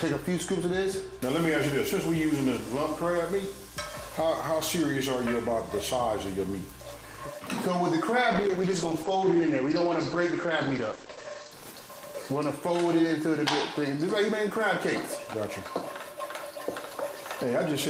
a few scoops of this. Now let me ask you this, since we're using this lump crab meat, how, how serious are you about the size of your meat? So with the crab meat, we're just gonna fold it in there. We don't wanna break the crab meat up. Wanna fold it into the thing, just like you making crab cakes. Gotcha. Hey, I just said